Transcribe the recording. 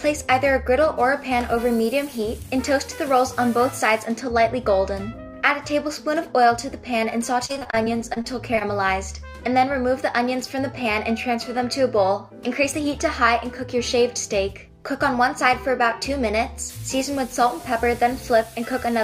Place either a griddle or a pan over medium heat and toast the rolls on both sides until lightly golden. Add a tablespoon of oil to the pan and saute the onions until caramelized. And then remove the onions from the pan and transfer them to a bowl. Increase the heat to high and cook your shaved steak. Cook on one side for about 2 minutes, season with salt and pepper, then flip and cook another